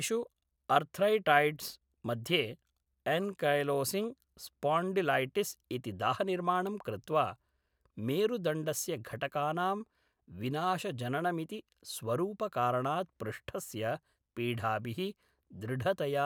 अर्थ्रैटैड्स् मध्ये ankylosing spondylitis इति दाहनिर्माणं कृत्वा मेरुदण्डस्य घटकानां विनाशजननमिति स्वरूपकारणात् पृष्ठस्य पीढाभिः दृढतया